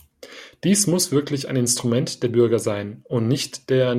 Dies muss wirklich ein Instrument der Bürger sein und nicht der